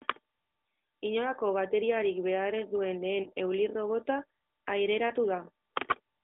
Inolako bateriarik behar ez duen lehen eulirrobota aireratu da.